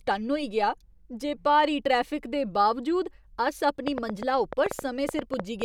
सटन्न होई गेआ जे भारी ट्रैफिक दे बावजूद, अस अपनी मंजला उप्पर समें सिर पुज्जी